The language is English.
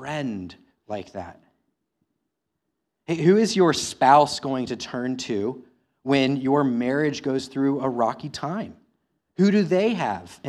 friend like that? Hey, who is your spouse going to turn to when your marriage goes through a rocky time? Who do they have